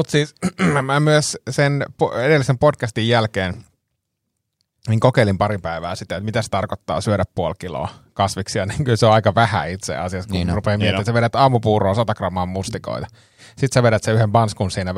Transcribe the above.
mut siis mä myös sen edellisen podcastin jälkeen niin kokeilin pari päivää sitä, että mitä se tarkoittaa syödä puoli kiloa kasviksia, niin kyllä se on aika vähän itse asiassa, kun niin no, rupeaa niin miettimään, no. että sä vedät aamupuuroon 100 grammaa mustikoita, sitten sä vedät sen yhden banskun siinä